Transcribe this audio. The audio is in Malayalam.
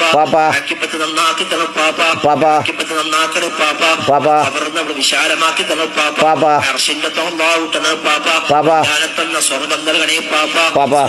പാപ്പാ പാപ്പാ പാപ്പാ പാപ്പാ പാപ്പാ